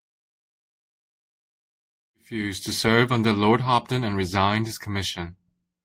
Grenville refused to serve under Lord Hopton and resigned his commission.